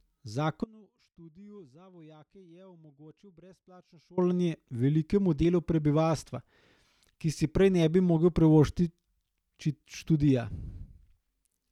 Zakon šolanje velikemu delu prebivalstva, ki si prej ne bi mogel privoščiti študija.